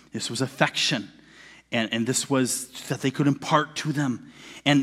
this was affection. And, and this was that they could impart to them. And